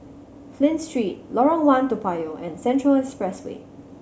Flint Street Lorong One Toa Payoh and Central Expressway